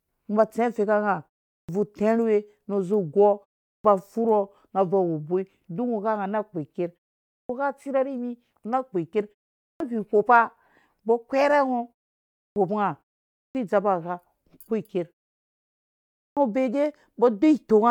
Ngɔ ba tsɛɛ afeka nga buu tɛrhuwe nu zi gɔɔ ba furho. nga buwu uboi duk ngɔ gha nga na kpo iker ba whihɔpa mbɔ kweerhe ngɔ whihɔpu nga ngɔ vii dzapa gha kpo iker ngɔ bee gɛ mbɔ do itonga